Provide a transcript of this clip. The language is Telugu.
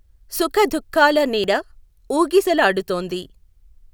సుఖదుఃఖాల నీడ ఊగిసలాడుతోంది.